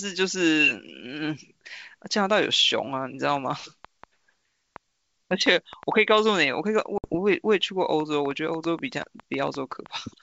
是就是嗯，加拿大有熊啊，你知道吗？而且我可以告诉你，我可以告我我也我也去过欧洲，我觉得欧洲比较比澳洲可怕，